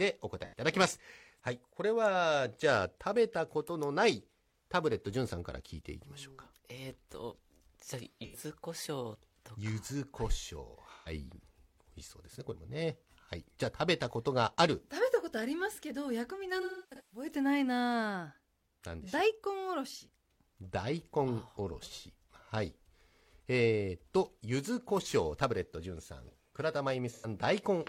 でお答だきますはいこれはじゃあ食べたことのないタブレット順さんから聞いていきましょうかえっ、とじゃあ柚子胡椒とか柚子胡椒はい、美味しそうですねこれもねはい。じゃあ食べたことがある。食たことありますけど薬味何だったか覚えてないな何でしょう大根おろし大根おろしはいえー、っと柚子胡椒タブレットんさん倉田真由美ん大根